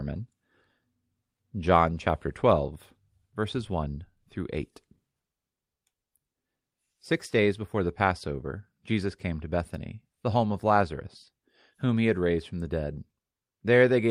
sermon, John chapter 12, verses 1 through 8. Six days before the Passover, Jesus came to Bethany, the home of Lazarus, whom he had raised from the dead. There they gave